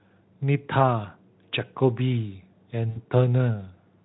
Nita Jacoby and Turner